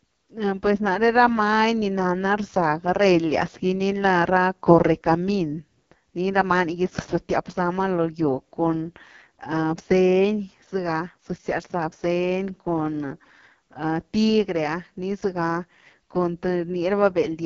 Pues nare ra many ni nana rza gareldia ni la ra correcamin ni ra many gy zëzy lo tiap rzama lo gyw, cun bzeny, zega zezyas rza bzeny, cun tigre ah ni zega, cun th ni rni raba beld-dyaz